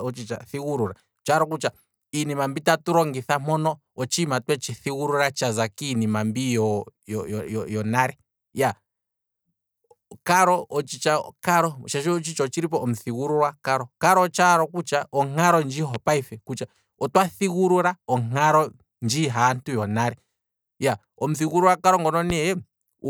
otshitsha thigulula, okutya iinima mbi tatu longitha mpano otshiima twetshi thigulula okuza kiinima yo- yo- yo nale, iya. otshitya kalo, shaashi otshilipo otshitya kalo, kalo otshaala kutya onkalo ndjii ho payife, kutya otwa thigulula onkalo ndji haantu yonale, omuthigululwakalo ngono ne,